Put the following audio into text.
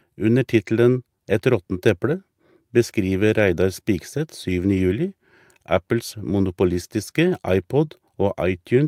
Under tittelen "Et råttent eple" beskriver Reidar Spigseth 7. juli Apples monopolistiske iPod- og